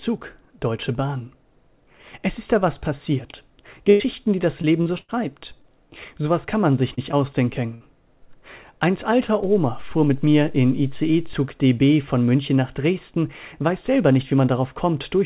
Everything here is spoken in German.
Zug, Deutsche Bahn. Es ist da was passiert. Geschichten, die das Leben so schreibt. Sowas kann man sich nicht ausdenken. Eins alter Oma fuhr mit mir in ICE-Zug DB von München nach Dresden, weiß selber nicht, wie man darauf kommt,